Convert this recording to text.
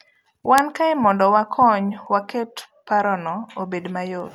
Wan kae mondo wakony waket parono obed mayot.